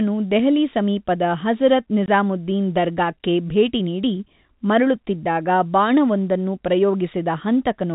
ದೆಹಲಿ ಸಮೀಪದ ಹಜ಼ರತ್ ನಿಜಾ಼ಮುದ್ದೀನ್ ದರ್ಗಾಕ್ಕೆ ಭೇಟಿ ನೀಡಿ ಮರಳುತ್ತಿದ್ದಾಗ ಬಾಣವೊಂದನ್ನು ಪ್ರಯೋಗಿಸಿದ ಹಂತಕನೊಬ್ಬ